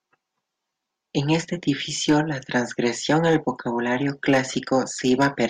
En este edificio la transgresión al vocabulario clásico se iba